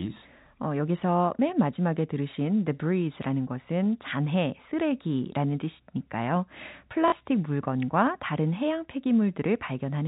어, 여기서 맨 마지막에 들으신 debries라는 것은 잔해, 쓰레기라는 뜻이니까요. 플라스틱 물건과 다른 해양 폐기물들을 발견하는